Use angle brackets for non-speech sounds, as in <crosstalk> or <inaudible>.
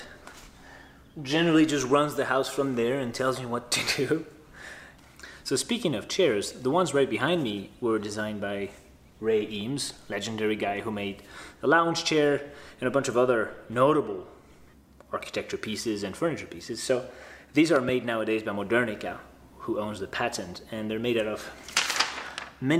generally just runs the house from there and tells me what <laughs> to do. So speaking of chairs, the ones right behind me were designed by Ray Eames, legendary guy who made the lounge chair and a bunch of other notable architecture pieces and furniture pieces. So these are made nowadays by Modernica, who owns the patent, and they're made out of